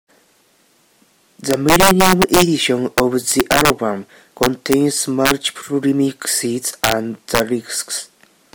The millennium edition of the album contains multiple remixes and the lyrics.